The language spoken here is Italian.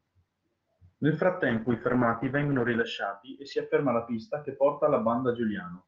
Nel frattempo, i fermati vengono rilasciati e si afferma la pista che porta alla banda Giuliano.